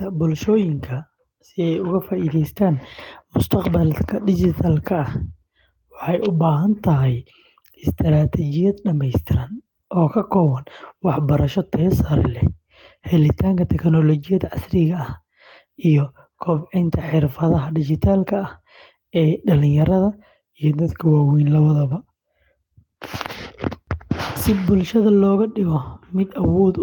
bulshooyinka si ay uga faa’iidaystaan mustaqbal dijitaal ah waxay u baahan tahay istaraatiijiyad dhamaystiran oo ka kooban waxbarasho tayo sare leh, helitaanka tiknoolajiyada casriga ah, iyo kobcinta xirfadaha dijitaalka ah ee dhalinyarada iyo dadka waaweyn labadaba. Si bulshada looga dhigo mid awood